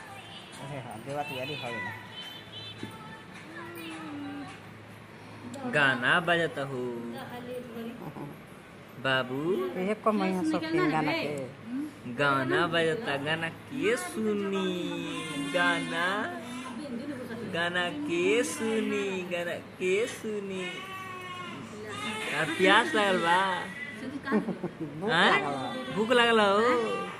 अरे हां देवा तिवारी ना गाना बजाता हूँ बाबू ये को मैं गाना के गाना बजाता गाना के सुनी गाना गाना के सुनी गाना के सुनी प्यास लगल बा भूख हाँ? लगल हो हाँ।